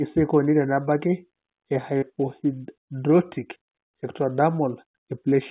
Kaji sa eikoni tenebaki ehypohidrotic ectodermal dysplasia?